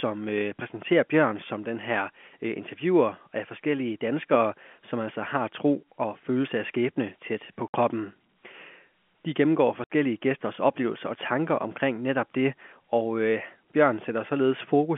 som øh, præsenterer Bjørn som den her øh, interviewer af forskellige danskere, som altså har tro og følelse af skæbne tæt på kroppen. De gennemgår forskellige gæsters oplevelser og tanker omkring netop det, og øh, Bjørn sætter således fokus